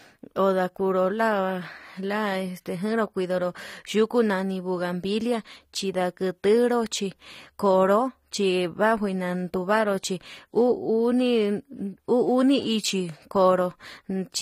ondakuru la la este njero kuidaro yukuu nani buganvilia chidakero chí konro chi nan kuina kuivaru chí uu uni uu uni ndichi, konro chi